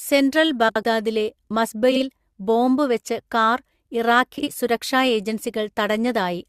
central ബഗ്ദാദിലെ മസ്ബയിൽ bomb വെച്ച് കാർ ഇറാഖി സുരക്ഷാ ഏജൻസികൾ തടഞ്ഞതായി